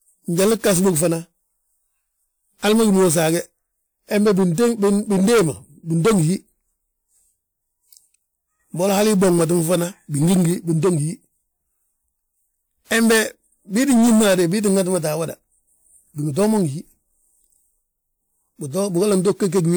njali ghas bogi fanan, hali ma gí mo usaage, hebe bindée ma, binto ngi hi. Mbolo hali boŋi ma fana, bingi ngi hi, binto ngi hí. Hembe bii tti yis ma bii tti ŋatimate awoda, bingi too mo ngi hí. Bigolla nto gege gi wii